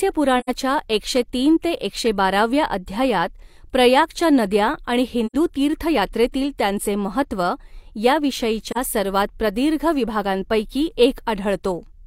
पुराणाच्या एकशे तीन ते एकशे बाराव्या अध्यायात प्रयागच्या नद्या आणि हिंदू तीर्थयात्रेतील त्यांचे महत्त्व याविषयीच्या सर्वात प्रदीर्घ विभागांपैकी एक आढळतो.